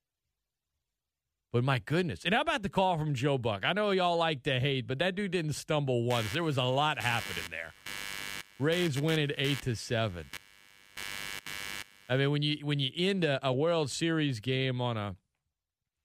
But my goodness. And how about the call from Joe Buck? I know y'all like to hate, but that dude didn't stumble once. There was a lot happening there. Rays win it eight to seven. I mean, when you when you end a, a World Series game on a